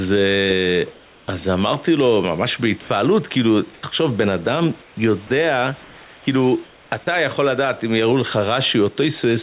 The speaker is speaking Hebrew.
אה, אז אמרתי לו ממש בהתפעלות, כאילו, תחשוב, בן אדם יודע, כאילו, אתה יכול לדעת אם יראו לך רש"י או טויסס,